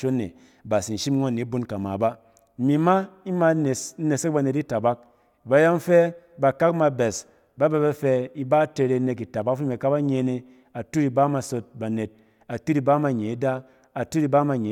ne, ba a tsin shim ngↄn ni bun kama ba. Imi ma ima nes nesek banet itabak bayↄng fɛ ba kak ma bɛs ba bɛ ba fɛ iba tere nek itabak fi imi ka ban ye ne atut iba ma sot banet. Atut iba ma nye ida, atut iba ma nye